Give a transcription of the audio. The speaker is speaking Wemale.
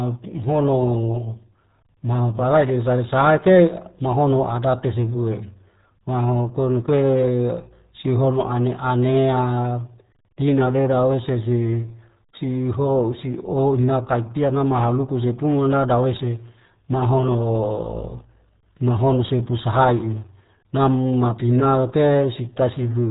utu u'hono ma balai desa desa haike mahono adate sebue maho koro noke'e sihono ane anea tina lera oisa si si ho si o nakatian a namahaluku sepungun na dawese mahono mahono sepu sahai'i namu mapinauk ke sita sidu